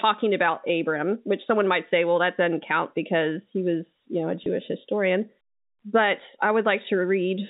talking about Abram, which someone might say, well, that doesn't count because he was, you know, a Jewish historian. But I would like to read